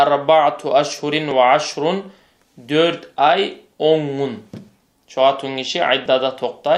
arba'atu aşhurin ve aşrun 4 ay on gün. Şu gatun işi iddada toktay